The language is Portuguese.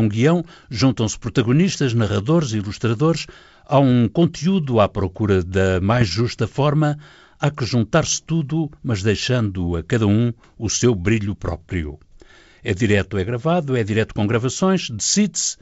um guião, juntam-se protagonistas, narradores, ilustradores, há um conteúdo à procura da mais justa forma, há que juntar-se tudo, mas deixando a cada um o seu brilho próprio. É direto, é gravado, é direto com gravações, decide-se